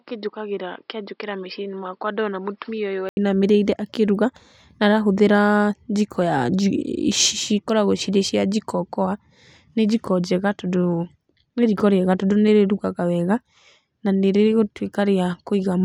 kĩnjũkagĩra, kianjũkĩra meciria-inĩ makwa ndona mũtumia ũyũ ũinamĩrĩire akĩruga, arahũthĩra njiko ici cikoragwo cirĩ cia Jikokoa. Nĩ njiko njega, tondũ nĩ riko rĩega tondũ nĩ rĩrugaga wega na nĩ rĩgũtuĩka rĩa kũiga